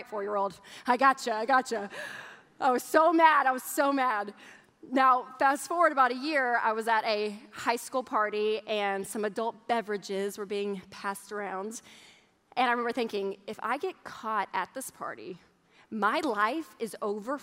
four year old, I gotcha, I gotcha. I was so mad, I was so mad. Now, fast forward about a year, I was at a high school party and some adult beverages were being passed around. And I remember thinking, if I get caught at this party, my life is over